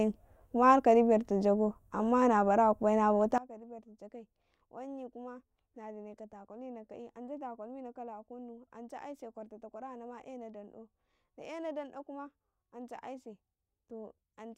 kwayin kuma har ka diberta jagau amma na baraku bai na bauta ka diberta jagai kwayinyi kuma na jane ka takalmi no ka ka i ance takalmina kala kunnu ance ai se kwarta takwarano ma ma ena dan ɗa ku ena dan ɗa